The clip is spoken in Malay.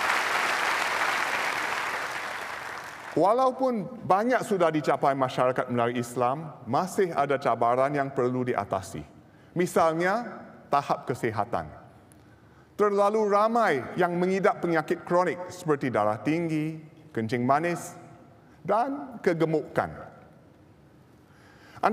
Walaupun banyak sudah dicapai masyarakat melalui Islam, masih ada cabaran yang perlu diatasi. Misalnya, tahap kesehatan. Terlalu ramai yang mengidap penyakit kronik seperti darah tinggi, kencing manis, dan kegemukan.